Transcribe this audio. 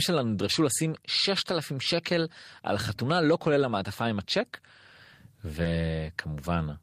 שלנו נדרשו לשים 6,000 שקל על חתונה לא כולל המעטפה עם הצ'ק וכמובן